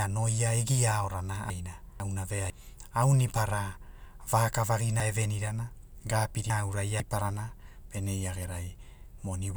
no ia e gia aorana auna veaina. Aunipara, vakavagina aura ia e venirana, ga api ripa rana pene ia gerai, moni